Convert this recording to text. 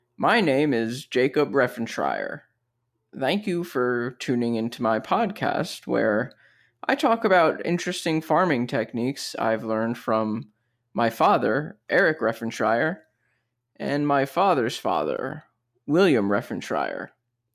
My name is Jakob Reffenschreier. Thank you for tuning into my podcast where I talk about interesting farming techniques I've learned from my father, Eric Reffenschreier, and my father's father, William Reffenschreier.